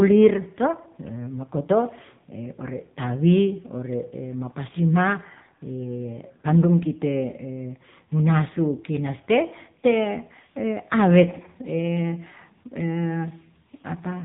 ulir to mokoto ore' tawi ore' mapassima andung kite munasu kinaste te awet